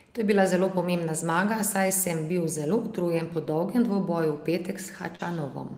To je bila zelo pomembna zmaga, saj sem bil zelo utrujen po dolgem dvoboju v petek s Hačanovom.